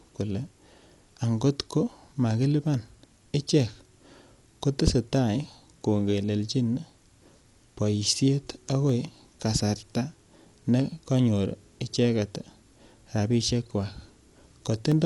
kole ang'ot komakilipan ichek kotese tai kongelelchin boisiet akoi kasarta ne konyor icheket rapisiekwak, kotindoo